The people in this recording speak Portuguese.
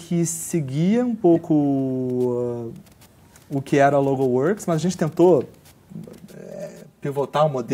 que seguia um pouco uh, o que era a LogoWorks, mas a gente tentou é, pivotar o modelo,